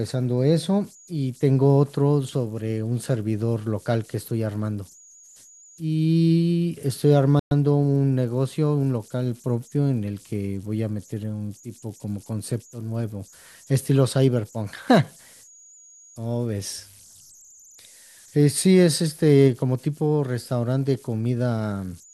empezando eso, y tengo otro sobre un servidor local que estoy armando. Y estoy armando un negocio, un local propio en el que voy a meter un tipo como concepto nuevo, estilo cyberpunk. ¿Cómo ves? Eh, sí, es este como tipo restaurante de comida